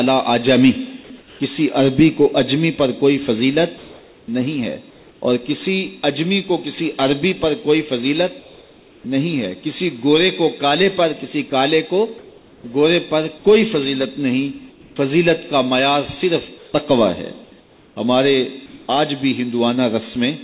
علی آجمی کسی عربی کو اجمی پر کوئی فضیلت نہیں ہے اور کسی اجمی کو کسی عربی پر کوئی فضیلت نہیں ہے کسی گورے کو کالے پر کسی کالے کو گورے پر کوئی فضیلت نہیں فضیلت کا معیار صرف تقوی ہے ہمارے آج بھی ہندوانہ رسمیں